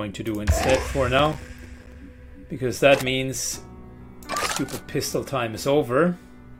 to do instead for now. Because that means stupid pistol time is over.